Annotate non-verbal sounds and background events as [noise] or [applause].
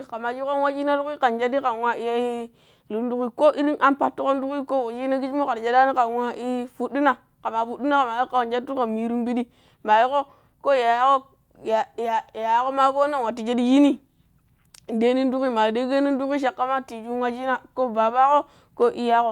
ƙa maa ciikon wu ciina tuƙui ƙen shadi ƙen nwa iya luun tuƙui ko irin am pathu kon tuƙui ƙo wuciina kijimo ƙira shadaani ƙen wa fuƙƙina kama fuddina ken shattu ƙen miirun pichi maa yiiƙo ƙo yayaaƙo [hesitation] yayaako maa fo̱o̱na nwattu shaɗu shiini ndeenin taƙui, maa ɗiiƙeenin tuƙui caƙƙa ma ta cun wuciina ko babaaƙo ko iyyaaƙo